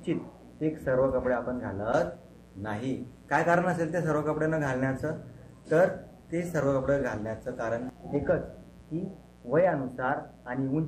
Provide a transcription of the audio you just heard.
निश्चित ते सर्व कपडे आपण घालत नाही काय कारण असेल ते सर्व कपडे न घालण्याचं तर ते सर्व कपडे घालण्याचं कारण एकच की वयानुसार आणि